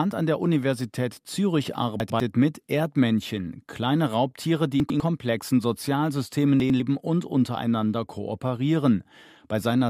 an der Universität Zürich arbeitet mit Erdmännchen, kleine Raubtiere, die in komplexen Sozialsystemen leben und untereinander kooperieren. Bei seiner